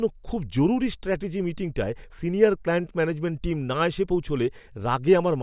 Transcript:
খুব জরুরি স্ট্র্যাটেজি মিটিংটায় সিনিয়র ক্লায়েন্ট ম্যানেজমেন্ট টীম না এসে পৌঁছলে রাগে আমার